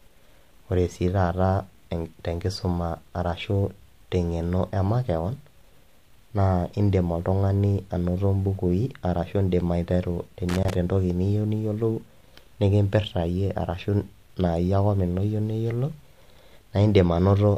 ore sii taata tenkisuma arashuu teng'eno emakewon naa indiip oltung'ani anoto imbukui arashuu ashuu indiim aiteru entoki niyieu niyiolou nikimpirta iyiee arashuu naayie ake openye ooyieu neyiolo naa indiim anoto